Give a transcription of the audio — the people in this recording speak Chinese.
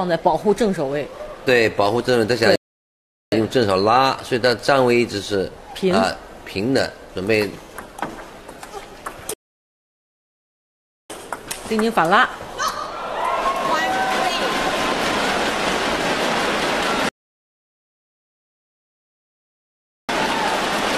在保护正手位。对，保护正手，她想用正手拉，所以她站位一直是平平的，准备丁宁反拉。